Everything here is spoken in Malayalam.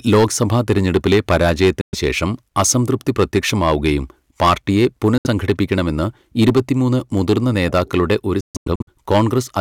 ലോക്സഭാ തിരഞ്ഞെടുപ്പിലെ പരാജയത്തിന് ശേഷം അസംതൃപ്തി പ്രത്യക്ഷമാവുകയും പാർട്ടിയെ പുനഃസംഘടിപ്പിക്കണമെന്ന് ഇരുപത്തിമൂന്ന് മുതിർന്ന നേതാക്കളുടെ ഒരു സംഘം കോൺഗ്രസ്